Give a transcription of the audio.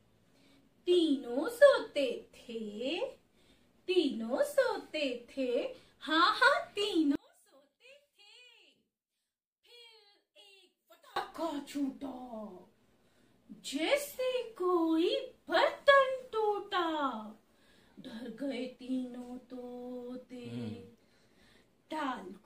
तीनों सोते थे तीनों सोते थे हाँ हाँ तीनों सोते थे फिर एक फटाका छूटा जैसे कोई बर्तन टूटा डर गए तीनों तोते टाल हम्म।